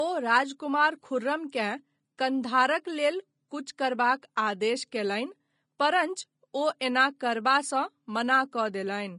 ओ राजकुमार खुर्रमकेँ कन्धारक लेल कूच करबाक आदेश कयलनि परञ्च ओ ऐना करबासँ मना कऽ देलनि।